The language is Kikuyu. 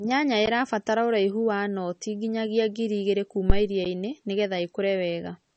nyanya ĩrabata ũraĩhũ wa notĩ ngĩnyagĩa ngĩrĩ ĩgĩrĩ kũũma ĩrĩa-ĩnĩ nĩgetha ĩkũre wega